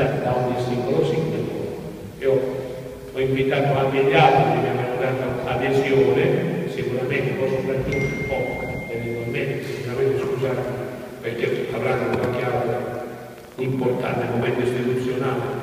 invitato anche gli altri che abbiamo dato adesione, sicuramente posso raggiungere un po', eventualmente, sicuramente scusate, perché avranno qualche altro importante momento istituzionale